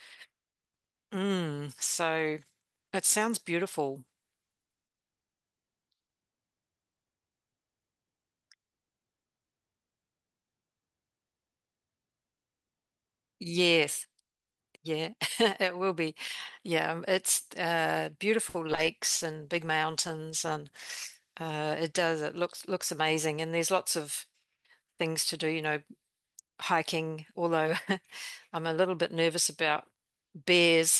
Mm, so it sounds beautiful. Yes. Yeah, it will be. Yeah, um, it's uh, beautiful lakes and big mountains, and uh, it does. It looks looks amazing, and there's lots of things to do. You know, hiking. Although I'm a little bit nervous about bears,